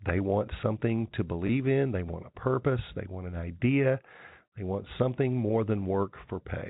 They want something to believe in. They want a purpose. They want an idea. They want something more than work for pay.